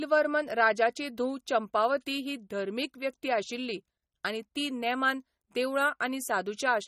वर्मन राजाची धूव चंपावती ही धर्मीक व्यक्ती आशिल्ली आनी ती नेमान देवळां आनी साधूच्या